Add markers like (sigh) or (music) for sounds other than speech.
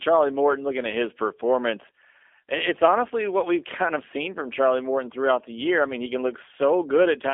Charlie Morton, looking at his performance, it's honestly what we've (laughs) kind of seen from Charlie Morton throughout the year. I mean, he can look so good at